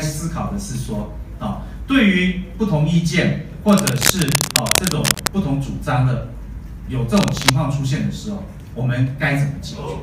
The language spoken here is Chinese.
思考的是说，啊，对于不同意见或者是啊这种不同主张的，有这种情况出现的时候，我们该怎么解决？